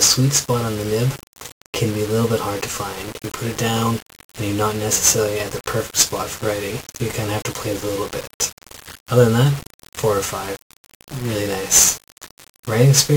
sweet spot on the nib can be a little bit hard to find. You put it down, and you're not necessarily at the perfect spot for writing. You kind of have to play with it a little bit. Other than that, four or five. Really nice. Writing